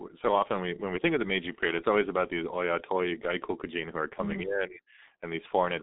so often we when we think of the Meiji period, it's always about these Oyatoi Gaikokujin who are coming mm. in and these foreign